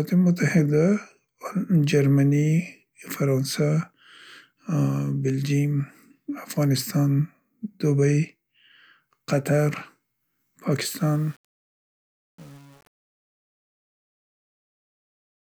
متحده، جرمني، فرانسه، ا، بلجیم، افغانستان، دوبۍ، قطر، پاکستان، ا ا، تاجکستان